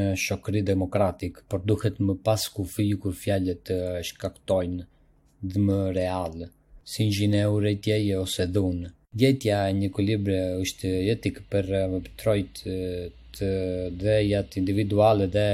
shoqëri demokratike, por duhet me pasë kufij kur fjalët shkaktojnë dëme reale, si nxitje urrejtjeje ose dhune. Gjetja e një ekuilibri është jetike për me mbrojtë të drejtat individuale edhe